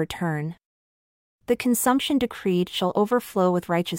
return the consumption decreed shall overflow with